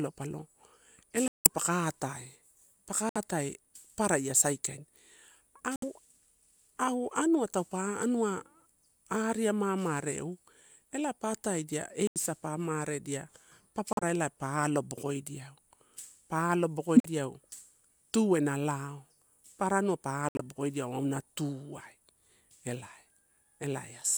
palopalo ela paka atae, paka atae papara ia saikaini. Au, au anua taupe anua ariamamareu ela pa ata edia eisa pa amaredia papara elae pa alobokodiaeu, pa alobokodiaeu tu enalau papara nu palo bokoidiaiu onatuai elae, elae asa.